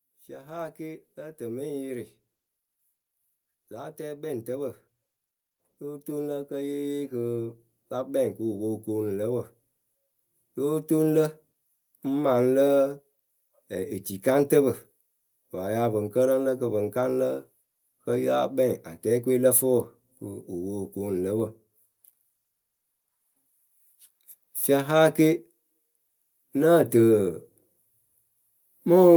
Fiahaa ke lǝ́ǝ tɨ mɨ ŋ yɩrɩ lǎ atɛɛkpɛŋtǝpǝ Lóo toŋ lǝ kǝ́ yée yee kɨ la kpɛŋ kɨ wɨ poŋ wɨ koonu lǝ wǝ Lóo toŋ lǝ, ŋ maŋ lǝǝ ɛɛ ecikaŋtǝpǝ pɨ pa ya pɨ ŋ kǝrǝŋ lǝ kɨ pɨ ŋ kaŋ lǝ kǝ́ yáa kpɛŋ atɛɛkɨ we lǝ fɨ wǝ, kɨ wɨ poŋ wɨ kooŋ lǝ wǝ Fiaha ke, nǝ́ǝ tɨ mɨ